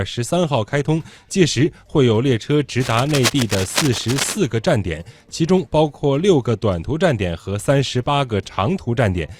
十三号开通，届时会有列车直达内地的四十四个站点，其中包括六个短途站点和三十八个长途站点。